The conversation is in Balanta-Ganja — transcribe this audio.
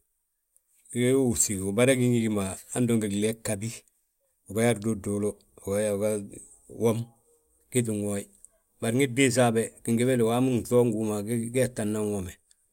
uyóyi uwúsi gi, ubare giyísi ma hando ngi glee ghabi, uga yaa uduulu, uga yaa, uga yaa gduduulu. Uyaa ma uwom gii tti wooy, bari ndi gdiisi habe, gin gébel waamu gŧoo ngi hú ma ngeta naŋ wome,